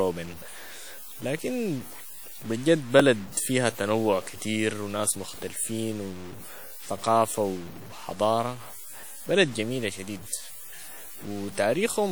روبين، لكن بالجد بلد فيها تنوع كتير و ناس مختلفين و ثقافة و حضارة بلد جميلة شديد و تاريخهم